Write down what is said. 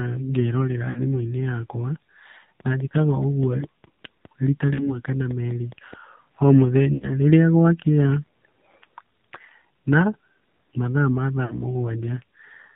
ngerorera thimũ-inĩ yakwa , na njĩkaga ũguo rita kana merĩ o mũthenya, rĩrĩa gwakĩa na mathaa ma thaa mũgwanja